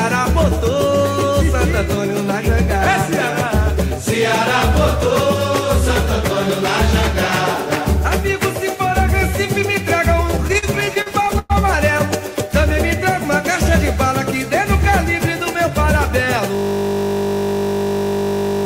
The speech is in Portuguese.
botou Santo Antônio na jangada. É Ceará. Ceará botou Santo Antônio na jangada.